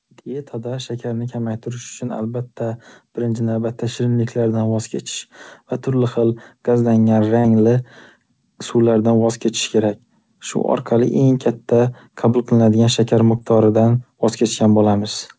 Dietada shakarni kamaytirish uchun albatta, birinchi navbatda shirinliklardan voz kechish va turli xil gazlangan rangli suvlardan voz kechish kerak. Shu orqali eng katta qabul qilinadigan shakar miqdoridan voz kechgan boʻlamiz.